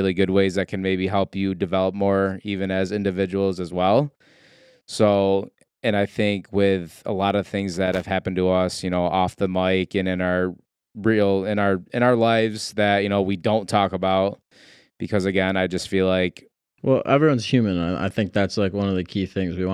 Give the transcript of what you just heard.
really good ways that can maybe help you develop more, even as individuals as well. So, and I think with a lot of things that have happened to us, you know, off the mic and in our real in our in our lives that you know we don't talk about because again i just feel like well, everyone's human. I, I think that's like one of the key things we want